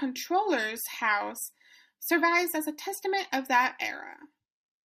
"controleur"s house survives as a testament of that era.